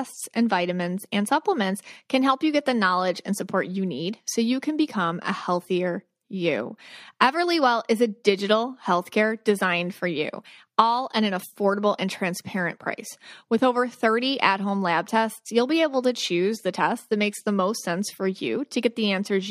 tests and vitamins and supplements can help you get the knowledge and support you need so you can become a healthier you. Everlywell is a digital healthcare designed for you all at an affordable and transparent price. With over 30 at home lab tests, you'll be able to choose the test that makes the most sense for you to get the answers